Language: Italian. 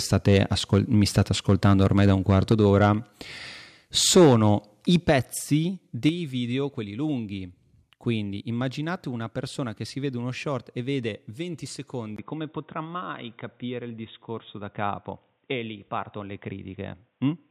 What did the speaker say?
state ascol- mi state ascoltando ormai da un quarto d'ora, sono i pezzi dei video, quelli lunghi. Quindi immaginate una persona che si vede uno short e vede 20 secondi, come potrà mai capire il discorso da capo? E lì partono le critiche. Mm?